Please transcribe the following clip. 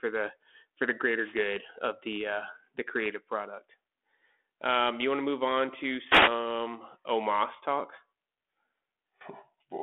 for the for the greater good of the uh, the creative product. Um, you want to move on to some Omos talk?